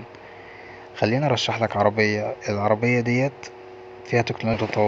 خليني ارشحلك عربية العربية ديت فيها تكنولوجيا متطوره